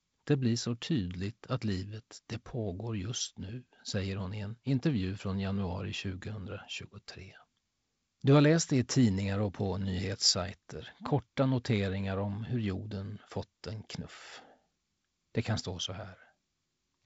Det blir så tydligt att livet, det pågår just nu, säger hon i en intervju från januari 2023. Du har läst det i tidningar och på nyhetssajter, korta noteringar om hur jorden fått en knuff. Det kan stå så här.